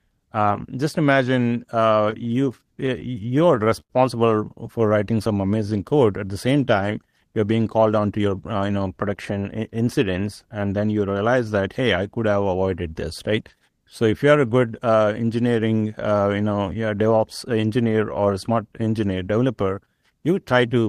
um, just imagine uh, you you're responsible for writing some amazing code. At the same time, you're being called on to your uh, you know production I- incidents, and then you realize that hey, I could have avoided this, right? So if you're a good uh, engineering, uh, you know, you're DevOps engineer or a smart engineer developer, you try to